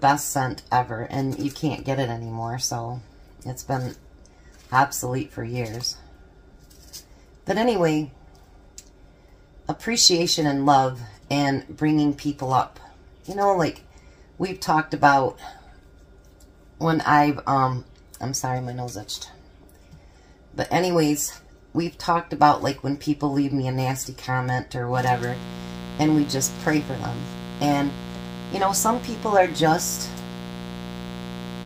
best scent ever. And you can't get it anymore, so it's been obsolete for years. But anyway, appreciation and love and bringing people up. You know, like we've talked about when I've, um, I'm sorry, my nose itched. But anyways, we've talked about like when people leave me a nasty comment or whatever, and we just pray for them. And, you know, some people are just,